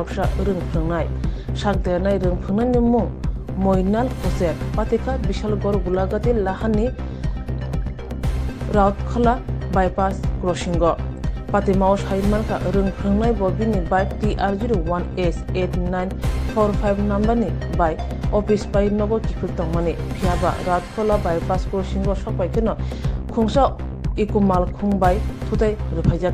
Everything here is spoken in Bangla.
khorobsha rung phungnai shak de nai rung phungnan ni mu moinal hosek patika bishal gor gulagati lahani Rautkhola bypass ক্রসিংগ পাতিমাও সাইমালকা রং ফ্রংনাই ববিনি bike T R zero one S eight nine four five নাম্বারনি বাই অফিস পাই নব কিফুল তংমানি ভিয়াবা রাউতখোলা বাইপাস ক্রসিংগ সবাইকে ন খুংসা ইকুমাল খুংবাই থুতাই রুফাইজাকা